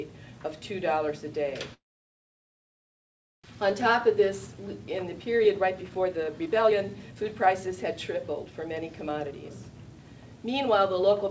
of $2 a day. On top of this, in the period right before the rebellion, food prices had tripled for many commodities. Meanwhile, the local